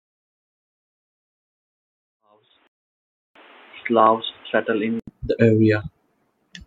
Later, during the migration of the Slavs, Slavs settled in the area.